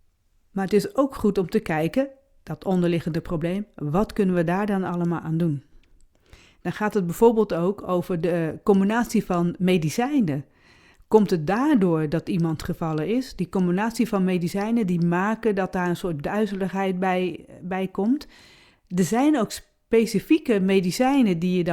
maar het is ook goed om te kijken, dat onderliggende probleem, wat kunnen we daar dan allemaal aan doen? Dan gaat het bijvoorbeeld ook over de eh, combinatie van medicijnen. Komt het daardoor dat iemand gevallen is? Die combinatie van medicijnen die maken dat daar een soort duizeligheid bij, eh, bij komt. Er zijn ook specifieke medicijnen die je dan